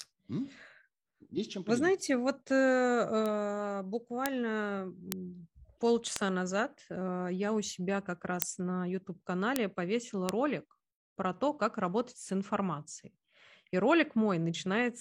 М? Есть чем Вы знаете, вот э, э буквально полчаса назад э, я у себя как раз на YouTube-канале повесила ролик про то, как работать с информацией. И ролик мой начинается